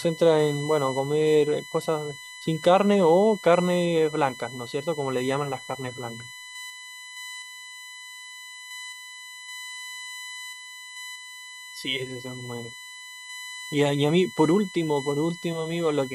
concentras en, bueno, comer cosas sin carne o carne blancas, ¿no es cierto? Como le llaman las carnes blancas. Sí, ese es el Y a, y a mí, por último, por último, amigo, lo que